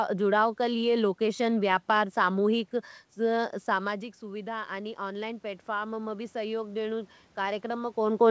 जुड़ाव लिए लोकैशन व्यापार सामूहिक सामाजिक सुविधा आणि अनलाइन प्लेटफॉर्म में भी सहयोग देनऊ। कार्यक्रम में कौन कौन